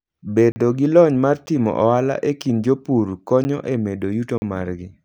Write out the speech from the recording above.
Bedo gi lony mar timo ohala e kind jopur konyo e medo yuto margi.